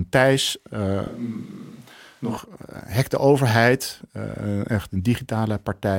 Thijs, ehm, nog Hek de Overheid, echt een digitale partij.